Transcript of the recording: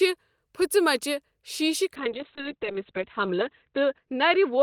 چھے٘ پھٕچِمژ شیٖشہِ کھنٛجہِ سۭتۍ تٔمِس پٮ۪ٹھ حملہٕ، تہٕ نَرِ